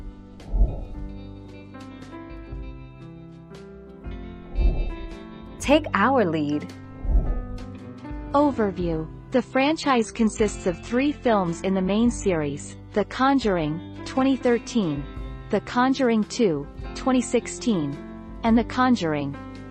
Take our lead. Overview. The franchise consists of three films in the main series, The Conjuring, 2013, the Conjuring 2, 2016, and The Conjuring.